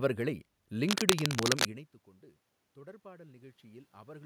அவர்களை லிங்க்டுஇன் மூலம் இணைத்துக் கொண்டு, தொடர்பாடல் நிகழ்ச்சியில்